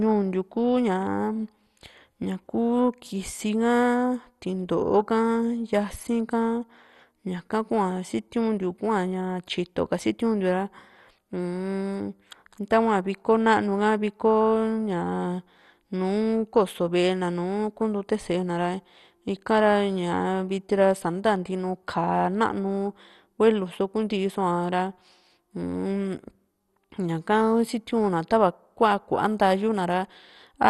ñuu ntiu ku´ña ñaku kisi ha, tinto´o ha, yasi´n ka, ñaka hua sitiuntiu hua ña tyito ka sitiuntiu ra u´un tahua viko nanu ka vikoo nùù ko´so ve´e na, nùù kuntute sée na´ra ikara ñaa viti ra sa´nta ntinu káa nanu huelu so kunti kutu soa ra uun ñaka sitiu na tava kua ku´aa ntayuna ra a